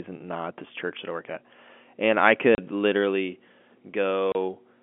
and not this church that I work at, and I could literally go